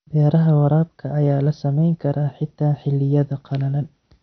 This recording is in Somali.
Beeraha waraabka ayaa la samayn karaa xitaa xilliyada qalalan.